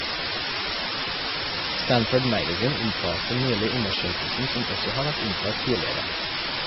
Stanford magazine omtalte nylig undersøkelsen, som også har vært omtalt tidligere.